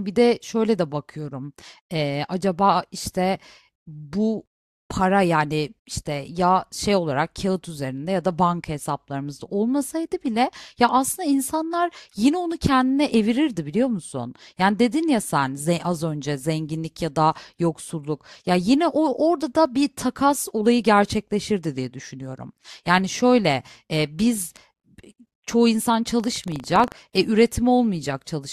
bir de şöyle de bakıyorum. Ee, acaba işte bu para yani işte ya şey olarak kağıt üzerinde ya da banka hesaplarımızda olmasaydı bile ya aslında insanlar yine onu kendine evirirdi biliyor musun? Yani dedin ya sen ze- az önce zenginlik ya da yoksulluk. Ya yine o orada da bir takas olayı gerçekleşirdi diye düşünüyorum. Yani şöyle e, biz çoğu insan çalışmayacak. E, üretim olmayacak